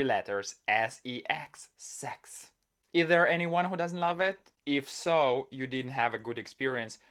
letters S E X, sex. Is there anyone who doesn't love it? If so, you didn't have a good experience